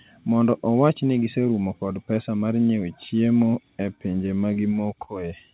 mondo owach ni giserumo kod pesa mar nyiewo chiemo e pinje ma gimokoe.